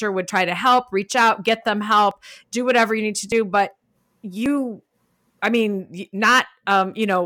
would try to help reach out get them help do whatever you need to do but you i mean not um you know